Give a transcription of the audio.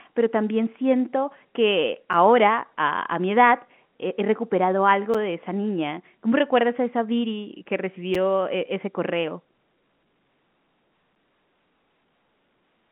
pero también siento que ahora, a, a mi edad, eh, he recuperado algo de esa niña. ¿Cómo recuerdas a esa Viri que recibió eh, ese correo?